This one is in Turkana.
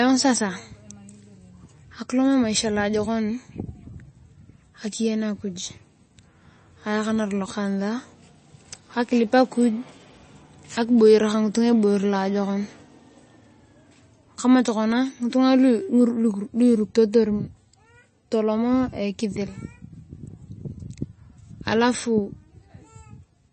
sasa akotom emasha looyokon akiyen akuj. ayakanar lokansa akilip akiy. akiboyore kangitunge eboyor loajokon. kama tokona ngitunga lurrukitotor iyong toloma ekisil. alf